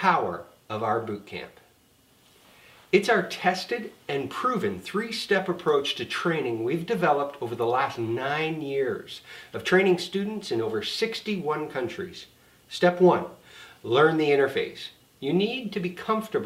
power of our boot camp. It's our tested and proven three-step approach to training we've developed over the last nine years of training students in over 61 countries. Step one, learn the interface. You need to be comfortable